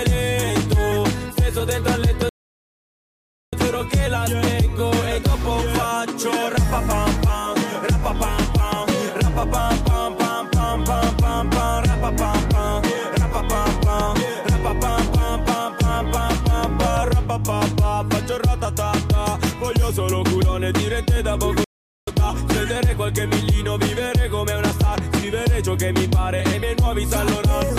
lento Sedo dentro al letto giuro che la spengo Faccio ratatata Voglio solo culone dirette da Bogotà Spendere qualche millino, vivere come una star Scrivere ciò che mi pare e i miei nuovi Saint